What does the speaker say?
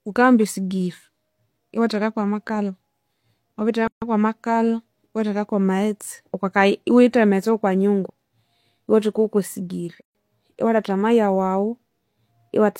Wukahamba e sigiri iwatheka kwamakalha wabitheka kwamakalha iwatheka kwa amaghetse okwakayi iwutha amaghetse wokwakanyungu iwatheka wokwasigiri, iwalhetha amaya wawu iwatheka